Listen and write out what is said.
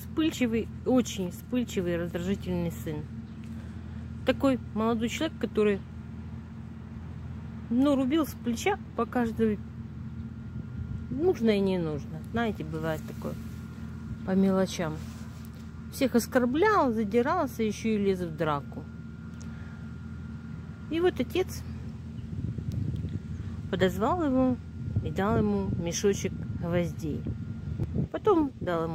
вспыльчивый, очень вспыльчивый, раздражительный сын. Такой молодой человек, который ну, рубил с плеча по каждой нужно и не нужно. Знаете, бывает такое по мелочам всех оскорблял, задирался, еще и лез в драку. И вот отец подозвал его и дал ему мешочек гвоздей. Потом дал ему